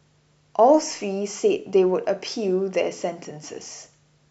all three said they would appeal their sentences